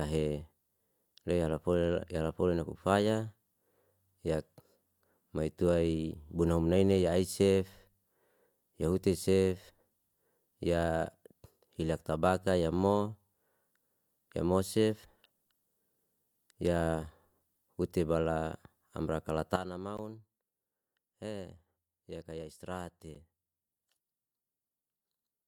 yakahe lalafoli na ufaya ya maitua ei bunom naine ya esef, ya hutisif, ya ilyak kabaka ya mo, ya mosif, ya hutibala amra lakalatana maun, yeka ya israhate.